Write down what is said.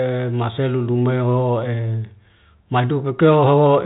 maselu lumeoho'e matuk kekeo ho'e